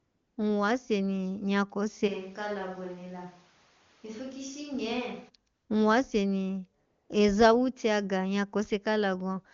nwwase ni nyya kose ka alago